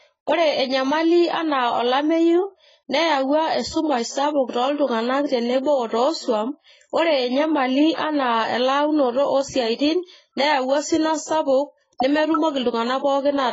ore enyamali enaa olameyu neyawua esumash sapuk toltung'anak o tenebo o toosuam ore enyamali anaa elaunoto oosiaitin neyawua osina sapuk nemetumoki iltung'anak pookin